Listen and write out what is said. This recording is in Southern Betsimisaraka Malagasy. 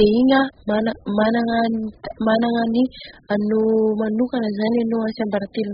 Dia igny a managna managna ny anô manokana zany anô tsiambaraletelonô